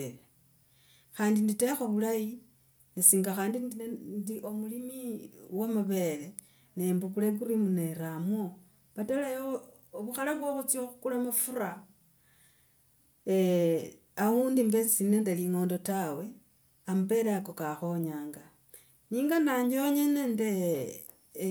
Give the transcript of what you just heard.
Khandi litekha vulahi singa khandi ndi omulimi wa mavere. Nimbukula ecream neramo, patala ya, vukhala vwa khutsia khukula mafura, ee. Aundi mbe sindi nende ling’ondo tawe amavere ako kakhonyanga. Ninga ndanjonja nende